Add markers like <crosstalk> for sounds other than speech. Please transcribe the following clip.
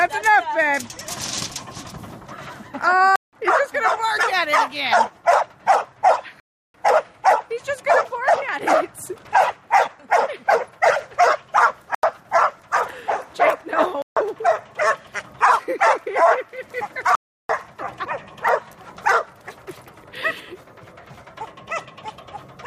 enough, babe. uh, oh, he's just gonna bark at it again. <laughs> He's just gonna bark at it. <laughs>